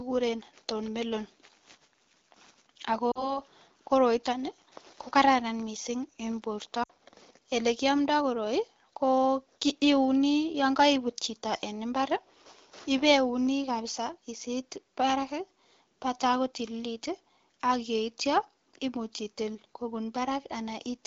nekikuren horned melon ako koroiton ii kokararan missing' en borto elekiyomdo koroi ko iuni yon koibut chito en imbar ii ibeuni kabisa isit ii barak taa kotililit ii, ak yeitio imuch itil kobun barak ii anan itil